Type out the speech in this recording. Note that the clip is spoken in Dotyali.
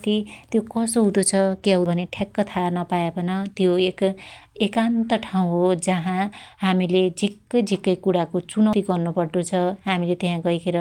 त्यो कसो हुदो छ क्या भनि ठ्क्क था नपाया पन त्यो एक एकान्त ठाँउ हो जाहा हामिले झिक्कै झिक्कै कुणाको चुनौती गर्नु पड्डो छ । हामीले त्यहा गैखेर